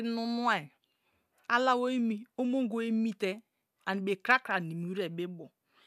munna alawo emi omongibo emi te ani be krakta nini wire be bo